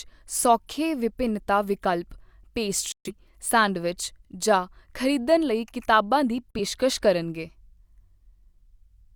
ਸੌਖੇ ਵਿਭਿੰਨਤਾ ਵਿਕਲਪ ਪੇਸਟਰੀ, ਸੈਂਡਵਿਚ ਜਾਂ ਖਰੀਦਣ ਲਈ ਕਿਤਾਬਾਂ ਦੀ ਪੇਸ਼ਕਸ਼ ਕਰਨਗੇ।